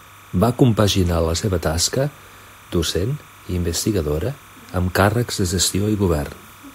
Va compaginar la seva tasca docent i investigadora amb càrrecs de gestió i govern.